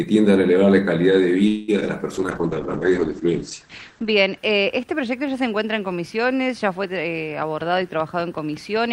tiendan a elevar la calidad de vida de las personas con tartamudez o disfluencia. Bien, eh, este proyecto ya se encuentra en comisiones, ya fue eh, abordado y trabajado en comisiones. ¿Cuál es la